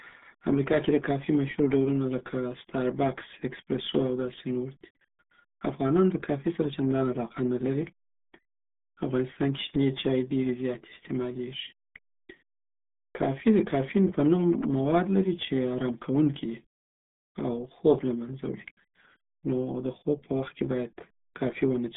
امریکا کی د کافی مشهور ډولونه لکه ستاربکس، ایکسپرسو او داسی نور دی افغانان د کافی سره چندان علاقه نلری افغانستان کی شینی چای ډيری زیاتی استعمالیږی کافی دکافین په نوم مواد لری چی آرام کونکی دی او خوب له منځه وړی نو د خوب وخت کی باید کافی ونه